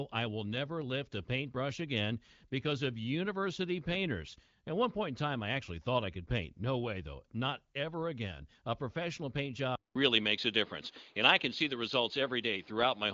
I will never lift a paintbrush again because of university painters. At one point in time, I actually thought I could paint. No way, though. Not ever again. A professional paint job really makes a difference. And I can see the results every day throughout my